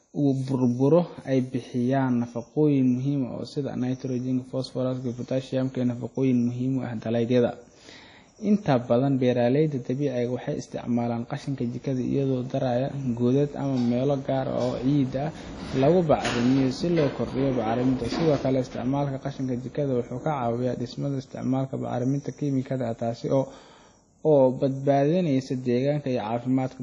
burburiyo ay bixiyaan nafaqooyin muhiim ah sida nitrogen, fosfooraska iyo potassium oo ah nafaqooyin muhiim u ah dalagyada. Inta badan beeraleyda dabiiciga ah waxay isticmaalaan qashinka jikada iyagoo ku daraaya godad ama meelo gaar ah oo ciidda lagu bacrimiyo si loo kordhiyo bacriminta. Sidoo kale, isticmaalka qashinka jikada wuxuu ka caawiyaa dhimista isticmaalka bacriminta kiimikada ah, taas oo badbaadinaysa deegaanka iyo caafimaadka